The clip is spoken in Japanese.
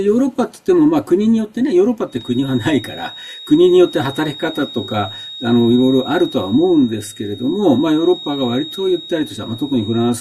ヨーロッパって言っても、まあ国によってね、ヨーロッパって国はないから、国によって働き方とか、あの、いろいろあるとは思うんですけれども、まあヨーロッパが割とゆったりとした、まあ特にフランス